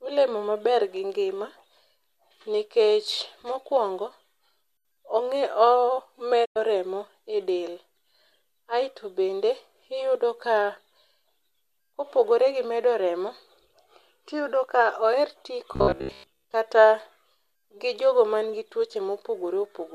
olemo maber gi ngima nikech mokwongo ong'i omedo remo e del. Aeto bende iyudo ka kopogore gi medo remo iyudo ka oher tii kode kata gi jogo man gi tuoche mopogore opogore.